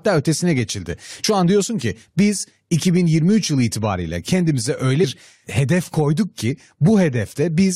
hatta ötesine geçildi. Şu an diyorsun ki biz 2023 yılı itibariyle kendimize öyle bir hedef koyduk ki bu hedefte biz